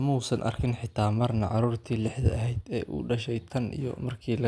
ma uusan arkin xitaa marna caruurtii lixda ahayd ee uu dhashay tan iyo markii